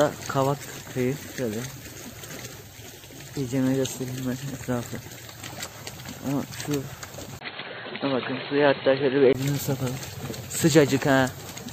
Kavak köyü. Şöyle iyice göstereyim ben etrafı. Ama şu bakın suya hatta şöyle elini sapalım. Sıcacık ha.